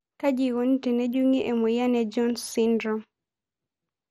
Kaji eikoni tenejungi emoyian e jones syndrome?